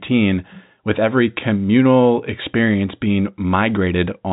19, with every communal experience being migrated